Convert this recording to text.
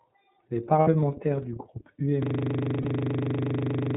Les parlementaires du groupe UMP